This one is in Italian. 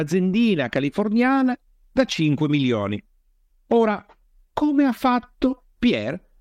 aziendina californiana da 5 milioni. Ora, come ha fatto Pierre